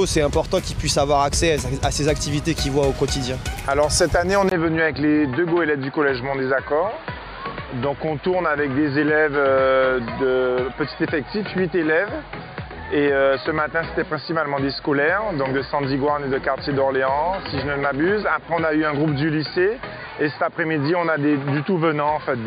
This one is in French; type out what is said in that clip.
c'est important qu'ils puissent avoir accès à ces activités qu'ils voient au quotidien. Alors cette année, on est venu avec les deux goélettes du Collège Mont des Accords. Donc on tourne avec des élèves euh, de petit effectif, 8 élèves. Et ce matin, c'était principalement des scolaires, donc de Sandigouarne et de quartier d'Orléans, si je ne m'abuse. Après, on a eu un groupe du lycée Et cet après-midi, on a des, du tout venant, en fait,